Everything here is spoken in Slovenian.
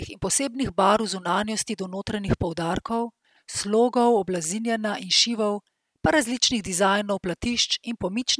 in posebnih barv zunanjosti do notranjih poudarkov, slogov oblazinjenja in šivov, pa različnih dizajnov platišč in pomične